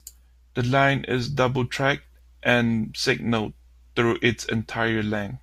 The line is double-track and signaled through its entire length.